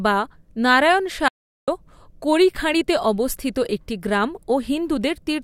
বা নারায়ণসার কোরি খাঁড়িতে অবস্থিত একটি গ্রাম ও হিন্দুদের